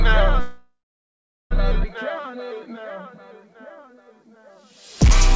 now.